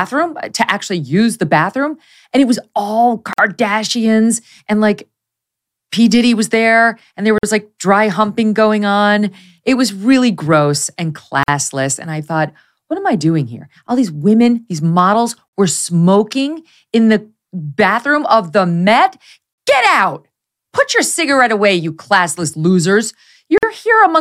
bathroom to actually use the bathroom, and it was all Kardashians and like P. Diddy was there and there was like dry humping going on. It was really gross and classless. And I thought, what am I doing here? All these women, these models were smoking in the bathroom of the Met. Get out! Put your cigarette away, you classless losers. You're here among